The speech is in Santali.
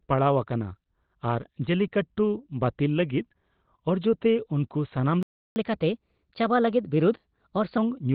ᱯᱟᱲᱟᱣ ᱟᱠᱟᱱᱟ ᱟᱨ ᱡᱟᱞᱞᱤᱠᱟᱴᱴᱩ ᱵᱟᱹᱛᱤᱞ ᱞᱟᱹᱜᱤᱫ ᱚᱨᱡᱛᱮ ᱩᱱᱠᱩ ᱥᱟᱱᱟᱢ ᱞᱮᱠᱟᱛᱮ ᱪᱟᱵᱟ ᱞᱟᱹᱜᱤᱫ ᱵᱤᱨᱩᱫᱷ ᱚᱨᱥᱚᱝ